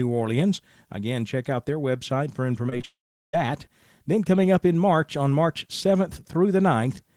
New Orleans. Again, check out their website for information that. Then coming up in March, on March 7th through the 9th,